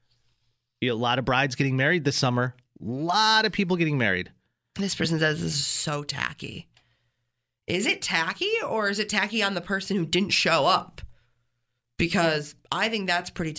You a lot of brides getting married this summer. A lot of people getting married. This person says this is so tacky. Is it tacky or is it tacky on the person who didn't show up? Because I think that's pretty